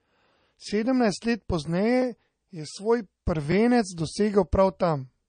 Sedemnajst let pozneje je svoj prvenec dosegel prav tam.